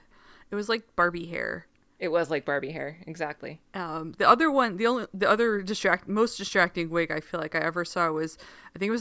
It was like Barbie hair. It was like Barbie hair, exactly. Um, the other one, the only, the other distract, most distracting wig I feel like I ever saw was, I think it was